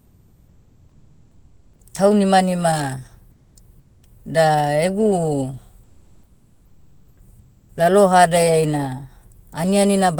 taunimanima, da egu, lalohadaiai na, aniani na